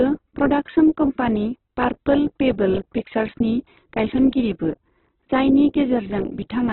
production company purple pebble पिक्चार्सनि गायसनगिरिबो, जायनि गेजेरजों बिथाङा